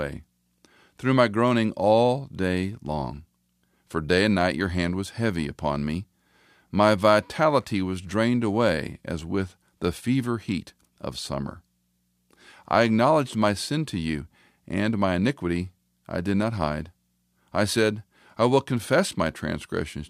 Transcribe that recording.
away through my groaning all day long. For day and night your hand was heavy upon me. My vitality was drained away as with the fever heat of summer. I acknowledged my sin to you, and my iniquity I did not hide. I said, I will confess my transgressions